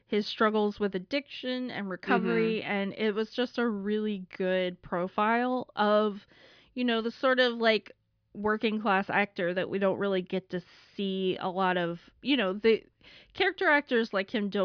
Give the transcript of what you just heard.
his struggles with addiction and recovery, mm-hmm. and it was just a really good profile of, you know, the sort of like working class actor that we don't really get to see a lot of you know the character actors like him don't